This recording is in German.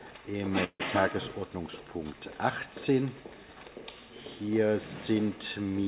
im Tagesordnungspunkt 18. Hier sind